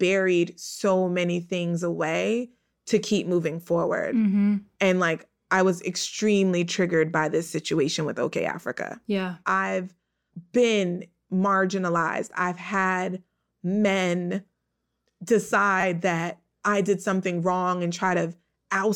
buried so many things away to keep moving forward. Mm-hmm. And like, I was extremely triggered by this situation with OkayAfrica. Yeah. I've been marginalized. I've had men decide that I did something wrong and try to oust